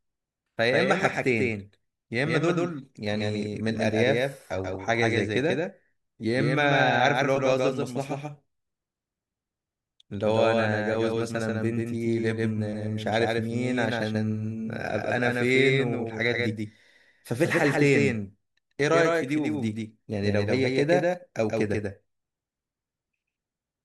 فيا إما حاجتين يا إما دول يعني من الأرياف أو حاجة زي كده يا إما عارف اللي هو جواز المصلحة اللي هو أنا أجوز مثلا بنتي لابن مش عارف مين عشان أبقى أنا فين والحاجات دي ففي الحالتين إيه رأيك في دي وفي دي يعني لو هي كده أو كده